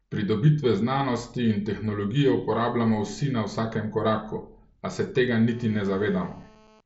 Pridobitve znanosti in tehnologije uporabljamo vsi na vsakem koraku, a se tega niti ne zavedamo.